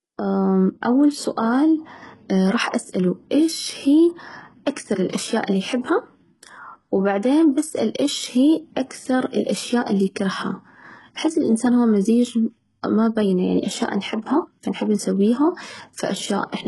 أول سؤال راح أسأله، إيش هي أكثر الأشياء اللي يحبها؟ وبعدين بسأل إيش هي أكثر الأشياء اللي يكرهها؟ بحيث الإنسان هو مزيج ما بين يعني أشياء نحبها فنحب نسويها في أشياء إحنا